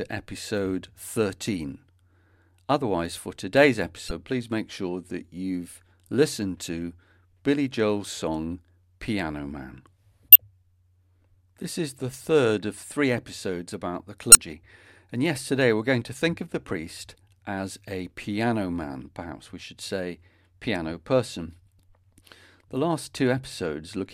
to episode 13. Otherwise, for today's episode, please make sure that you've listened to Billy Joel's song Piano Man. This is the third of three episodes about the clergy, and yes, today we're going to think of the priest as a piano man, perhaps we should say piano person. The last two episodes looking